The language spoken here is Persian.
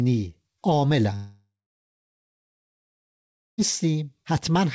دینی عاملند نیستیم حتما